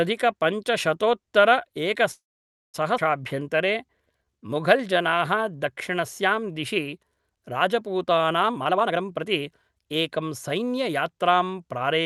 नवपञ्चाशदधिकपञ्चशतोतत्तरएकसहस्रवर्षाभ्यन्तरे मुघल् जनाः दक्षिणस्यां दिशि राजपूतानामालवानगरं प्रति एकं सैन्ययात्रां